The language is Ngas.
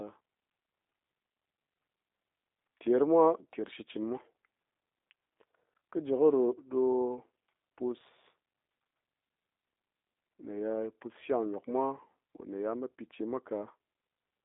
termwa ter shikchɨn mwa kɨ ji kɨ ru ɗo pus ne ye pus shang ngyok mwa kome ye ha mat pichemwa ka̱